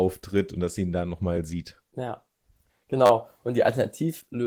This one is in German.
auftritt und dass sie ihn dann nochmal sieht. Ja, genau. Und die Alternativlösung,